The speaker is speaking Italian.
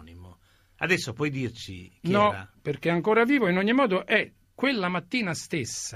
anonimo. Adesso puoi dirci chi no, era? perché è ancora vivo in ogni modo è quella mattina stessa,